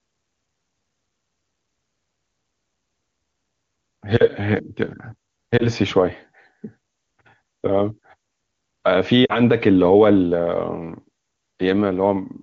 هيلسي شوية تمام آه، في عندك اللي هو يا اما اللي هو م-